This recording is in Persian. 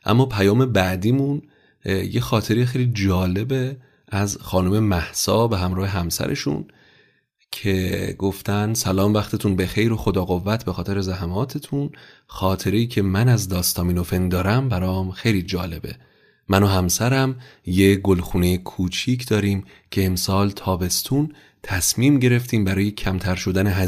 اما پیام بعدیمون یه خاطری خیلی جالبه از خانم محسا به همراه همسرشون که گفتن سلام وقتتون به خیر و خدا قوت به خاطر زحماتتون خاطری که من از داستامینوفن دارم برام خیلی جالبه من و همسرم یه گلخونه کوچیک داریم که امسال تابستون تصمیم گرفتیم برای کمتر شدن